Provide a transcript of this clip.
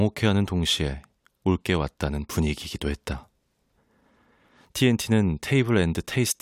당혹해하는 동시에 올게 왔다는 분위기이기도 했다. TNT는 테이블 앤드 테이스트의